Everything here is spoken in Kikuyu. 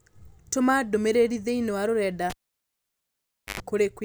Tũma ndũmĩrĩri thĩinĩ wa rũrenda kũrĩ